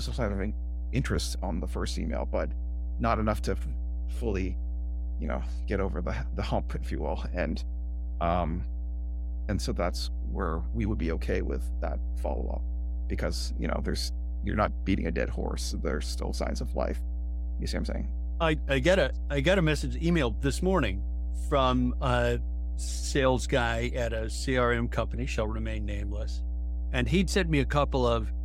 some sign of interest on the first email, but not enough to f- fully, you know, get over the the hump, if you will. And um, and so that's where we would be okay with that follow up because you know there's you're not beating a dead horse. There's still signs of life. You see what I'm saying? I, I get a I got a message email this morning from a sales guy at a CRM company, shall remain nameless. And he'd sent me a couple of